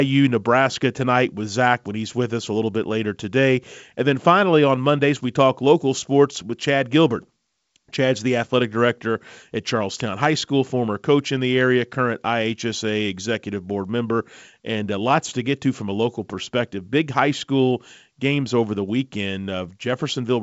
IU Nebraska tonight with Zach when he's with us a little bit later today. And then finally on Mondays, we talk local sports with Chad Gilbert. Chad's the athletic director at Charlestown High School, former coach in the area, current IHSA executive board member, and uh, lots to get to from a local perspective. Big high school games over the weekend. Uh, Jeffersonville